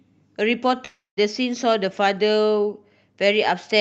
a reporter the scene saw the father very upset